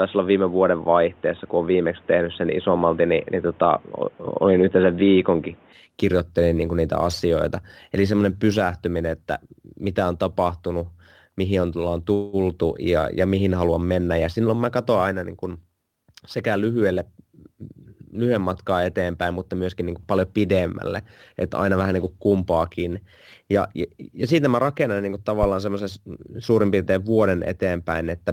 taisi olla viime vuoden vaihteessa, kun olen viimeksi tehnyt sen isommalti, niin, niin tota, olin yhteensä viikonkin, kirjoittelin niin kuin niitä asioita. Eli semmoinen pysähtyminen, että mitä on tapahtunut, mihin on, on tultu ja, ja mihin haluan mennä. Ja silloin mä katson aina niin kuin sekä lyhyelle lyhyen matkaa eteenpäin, mutta myöskin niin kuin paljon pidemmälle, että aina vähän niin kuin kumpaakin. Ja, ja, ja siitä mä rakennan niin kuin tavallaan semmoisen suurin piirtein vuoden eteenpäin, että